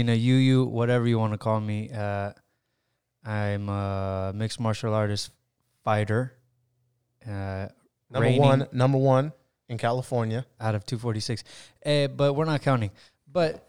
UU, whatever you want to call me. Uh, I'm a mixed martial artist fighter. Uh, number reigning. one, number one, in California out of 246. Uh, eh, but we're not counting. But